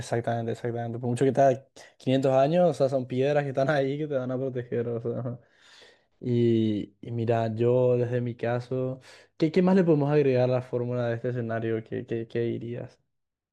Exactamente, exactamente. Por mucho que está 500 años, o sea, son piedras que están ahí que te van a proteger, o sea. Ajá. Y, y mira, yo desde mi caso, ¿qué, qué más le podemos agregar a la fórmula de este escenario? ¿Qué, qué, qué dirías?